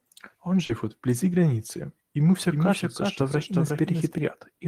Он живет близ границы, и ему все кажется, что враги нас перехитрят и